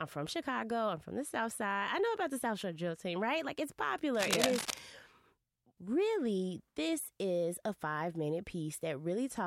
I'm from Chicago, I'm from the South Side. I know about the South Shore Drill Team, right? Like, it's popular. Yeah. It is really, this is a five minute piece that really talks